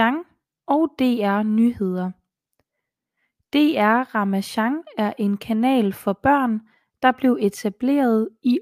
og DR Nyheder DR Ramasjang er en kanal for børn, der blev etableret i